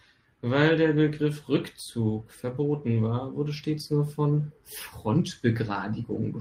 Weil der Begriff Rückzug verboten war, wurde stets nur von Frontbegradigung